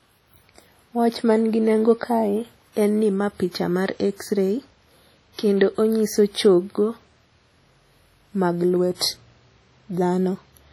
Wach man gi nengo kae en ni ma picha mar X-ray kendo onyiso chogo mag lwet dhano.